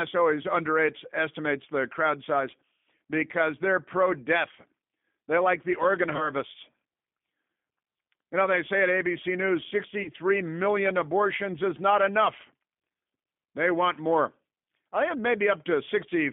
always underestimates the crowd size because they're pro-death. They like the organ harvests. You know, they say at ABC News 63 million abortions is not enough. They want more. I am maybe up to 64